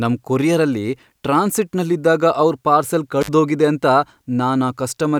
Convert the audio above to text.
ನಮ್ ಕೊರಿಯರಲ್ಲಿ ಟ್ರಾನ್ಸಿಟ್ನಲ್ಲಿದ್ದಾಗ ಅವ್ರ್ ಪಾರ್ಸೆಲ್ ಕಳ್ದ್ಹೋಗಿದೇಂತ ನಾನ್ ಆ ಕಸ್ಟಮರ್ಗೆ